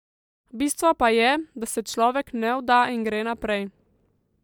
Bistvo pa je, da se človek ne vda in gre naprej.